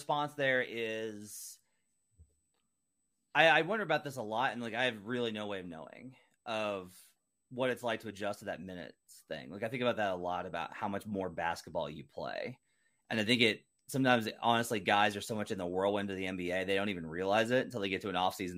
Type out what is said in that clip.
response there is I, I wonder about this a lot, and like I have really no way of knowing of what it's like to adjust to that minutes thing. Like I think about that a lot about how much more basketball you play, and I think it sometimes honestly guys are so much in the whirlwind of the NBA they don't even realize it until they get to an offseason.